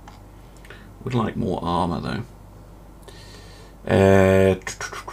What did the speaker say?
Would like more armor though. Uh,